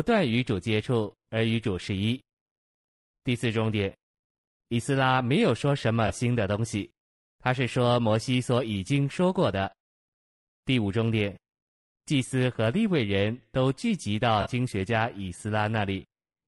断与主接触，而与主是一。第四终点，以斯拉没有说什么新的东西，他是说摩西所已经说过的。第五终点。祭司和立位人都聚集到经学家以斯拉那里，